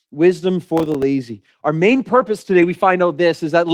Wisdom for the lazy. Our main purpose today, we find out this, is that